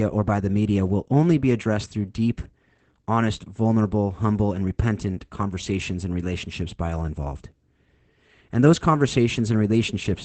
or by the media will only be addressed through deep, honest, vulnerable, humble, and repentant conversations and relationships by all involved. And those conversations and relationships